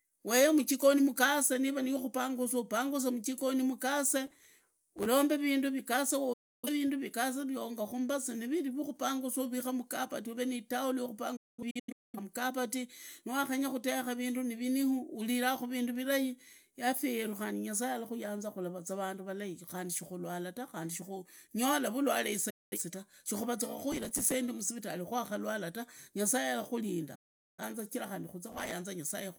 mwehe mujikoni mugase, nivanikupangusa ubanguse mujikoni mugase urombe vindu vigase, uogize vindu vigase, vionga kumbasu. nivanivindu vyakubangusa urike mukarari uvee ne vindu vya kubangusa uvee no haulo ya kubangusira navika mukavati nwariaenya kudewa vindu niviniu. vindu nivijai yawuirawanya nyasaye khularaza randu ralai khundi shikulwala ta. khandi shukwanyola vulwale sayosi ta. shikwakahira zisendi musirirari kwakalwala tu, nyasaye arakurinda, arakuyanza. sichira khunyi khandi kwayanza nyasaye